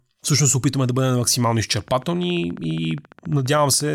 всъщност се опитаме да бъдем максимално изчерпателни и Надявам се,